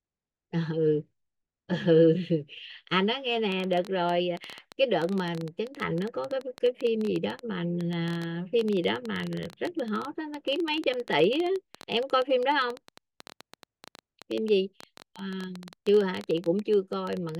ừ ừ à nói nghe nè được rồi cái đợt mà Trấn Thành nó có cái cái phim gì đó mà à, phim gì đó mà rất là hot đó, nó kiếm mấy trăm tỷ á em có coi phim đó không phim gì à, chưa hả chị cũng chưa coi mà